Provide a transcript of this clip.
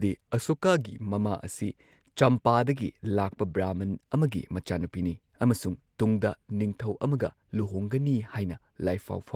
ꯑꯁꯣꯀꯥꯒꯤ ꯃꯃꯥ ꯑꯁꯤ ꯆꯝꯄꯥꯗꯒꯤ ꯂꯥꯛꯄ ꯕ꯭ꯔꯃꯟ ꯑꯃꯒꯤ ꯃꯆꯥꯅꯨꯄꯤꯅꯤ, ꯑꯃꯁꯨꯡ ꯇꯨꯡꯗ ꯅꯤꯡꯊꯧ ꯑꯃꯒ ꯂꯨꯍꯣꯡꯒꯅꯤ ꯍꯥꯏꯅ ꯂꯥꯢꯐꯥꯎ